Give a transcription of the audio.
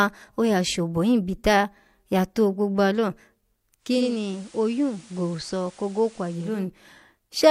oya shobo hin bita, ya to gbogba lo, kini oyun go owuso kogo kwagye lo ni shan